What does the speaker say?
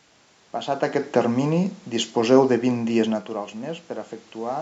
Passat aquest termini disposeu de vint dies naturals més per efectuar